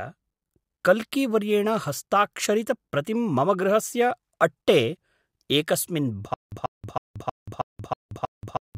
कल्कीवर्येण हस्ताक्षरितप्रतिं मम गृहस्य अट्टे एकस्मिन् विस्मितः